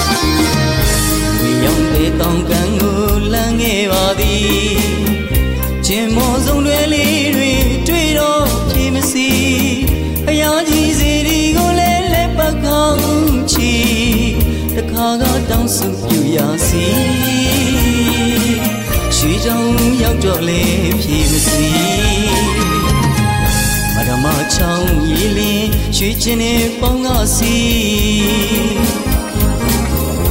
မိယောင်တဲ့တောင်ကန်ကိုလမ်းခဲ့ပါသည်ကျင်မောဆုံးတွေလေးတွေတွေ့တော့ဖြေမစီအရာကြီးစီဒီကိုလဲလက်ပကောင်းချီတခါကတောင်းစုပြူရာစီကြောင်ရောက်ကြလေဖြည်မစီမရမချောင်းရည်လင်းရွှေချင်းနဲ့ပေါင်းကစီ